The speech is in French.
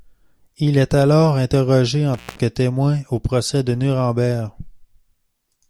Il est alors interrogé en que témoin au procès de Nuremberg.